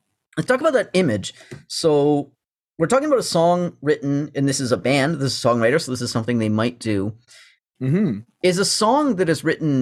let's talk about that image. So we're talking about a song written, and this is a band, this is a songwriter, so this is something they might do. Mm-hmm. Is a song that is written